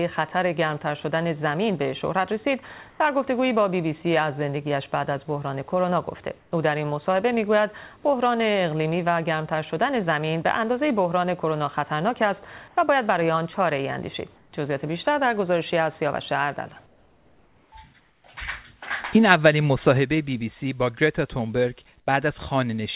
خطر گرمتر شدن زمین به شهرت رسید در گفتگویی با بی بی سی از زندگیش بعد از بحران کرونا گفته او در این مصاحبه میگوید بحران اقلیمی و گرمتر شدن زمین به اندازه بحران کرونا خطرناک است و باید برای آن چاره ای اندیشید جزئیات بیشتر در گزارشی از سیاوش اردلان این اولین مصاحبه بی بی سی با گرتا تونبرگ بعد از خانه